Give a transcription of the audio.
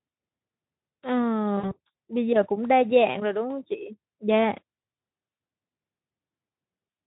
à bây giờ cũng đa dạng rồi đúng không chị dạ